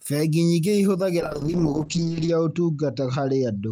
Bengi nyingĩ ihũthagĩra thimũ gũkinyiria ũtungata harĩ andũ